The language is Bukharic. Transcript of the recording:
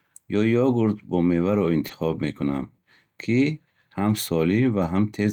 Ё йогурт бо меваро интихоб мекунам, ки ҳам солим ва ҳам тез